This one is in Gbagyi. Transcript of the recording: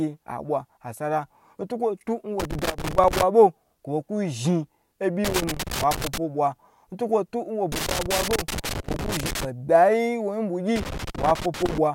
gye a ɓwa nasara, n twukwo twun wo dida bwugba ɓwa ɓo, kwo ɓo lawu zhni oɓyi-i nwonu, wa pwopwo ɓwa, n twutuwu nwo bwugɓa ɓwa ɓo, kwo ɓo kwu zhni a dayi n wo ni ɓwugyi, wa pwopwo ɓwa,